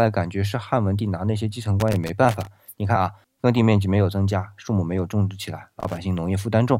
来，感觉是汉文帝拿那些基层官员没办法。你看啊，耕地面积没有增加，树木没有种植起来，老百姓农业负担重，